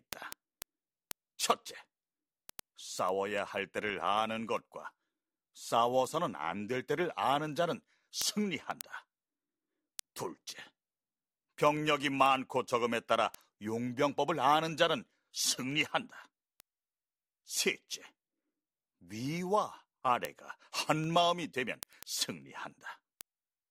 있다. 첫째, 싸워야 할 때를 아는 것과 싸워서는 안 될 때를 아는 자는 승리한다. 둘째, 병력이 많고 적음에 따라 용병법을 아는 자는 승리한다. 셋째, 위와 아래가 한 마음이 되면 승리한다.